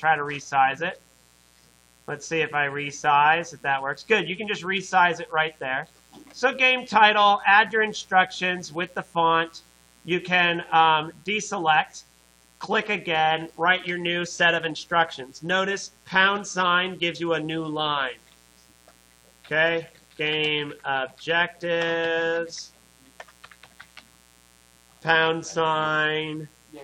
try to resize it. Let's see if I resize, if that works. Good, you can just resize it right there. So game title, add your instructions with the font. You can um, deselect, click again, write your new set of instructions. Notice pound sign gives you a new line. Okay, game objectives, pound sign,